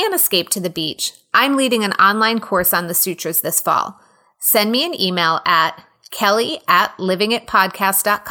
not escape to the beach, I'm leading an online course on the sutras this fall. Send me an email at kelly at livingitpodcast.com